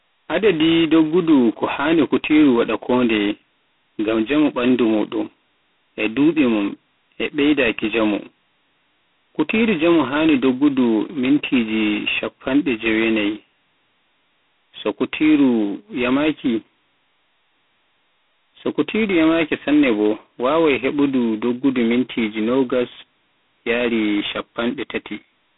Adadi doggudu ko haani kutiru waɗa kondeye, ngam njamu ɓandu mun, e duɓi mun e ɓeydaaki jaamu. Kutiru jaamu haani doggudu mintiji chappanɗe jewenay, so kutiru yaamaki sanne bo wawaay heɓude doggudu mintiji nogas yari chappanɗe tati.